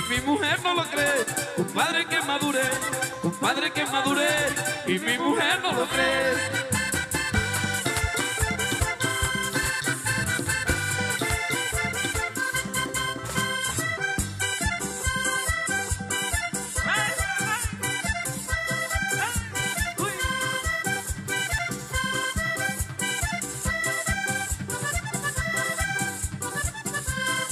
mi mujer no lo cree, padre que maduré, padre que maduré, y mi mujer no lo cree.